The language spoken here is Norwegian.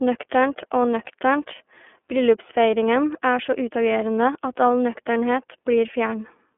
nøkternt og nøkternt bryllupsfeiringen er så utagerende at all nøkternhet blir fjern.